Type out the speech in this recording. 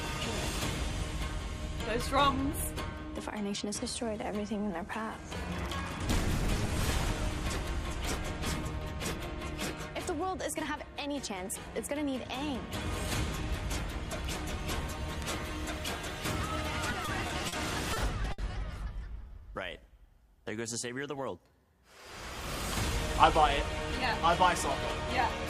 Those drums. The Fire Nation has destroyed everything in their path. If the world is gonna have any chance, it's gonna need Aang. Right. There goes the savior of the world. I buy it. Yeah. I buy Sokka. Yeah.